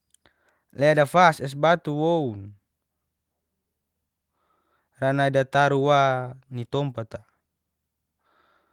Ledafasi es batu woun nai dataru wa nitompata.